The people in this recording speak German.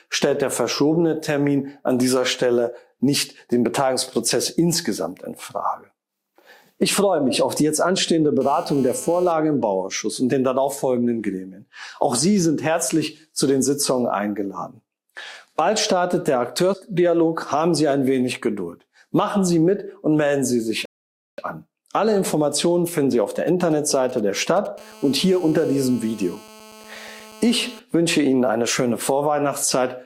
stellt der verschobene Termin an dieser Stelle nicht den Beteiligungsprozess insgesamt in Frage. Ich freue mich auf die jetzt anstehende Beratung der Vorlage im Bauausschuss und den darauffolgenden Gremien. Auch Sie sind herzlich zu den Sitzungen eingeladen. Bald startet der Akteurdialog, haben Sie ein wenig Geduld. Machen Sie mit und melden Sie sich an. Alle Informationen finden Sie auf der Internetseite der Stadt und hier unter diesem Video. Ich wünsche Ihnen eine schöne Vorweihnachtszeit,